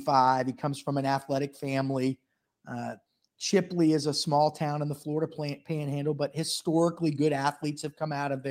He comes from an athletic family. Uh, Chipley is a small town in the Florida panhandle, but historically good athletes have come out of